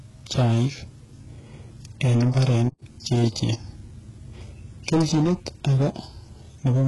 chaik en imbarenik cheechen kelchinet ake nebo